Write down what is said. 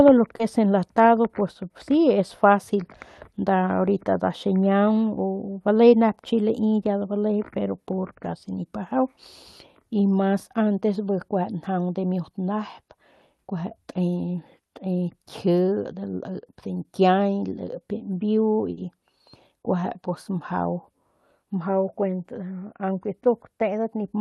lo que es enlatado pus si es facil nda orita nda xiñiaung u bale nep chi lai bale pero pur casi nip bajau y mas antes bikueje njaung dimiut nep kueje te te kji lep diñkiay lep mbiu y kuejep pus mjau mjau kuent aunque nduk tedat nip